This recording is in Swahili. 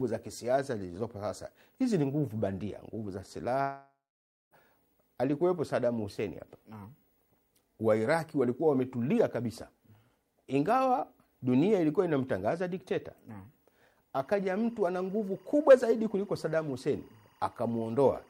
za kisiasa zilizopo sasa. Hizi ni nguvu bandia, nguvu za silaha, alikuwepo Saddam Hussein hapa uh -huh. Wairaki walikuwa wametulia kabisa, ingawa dunia ilikuwa inamtangaza dikteta Akaja mtu ana nguvu kubwa zaidi kuliko Saddam Hussein akamwondoa.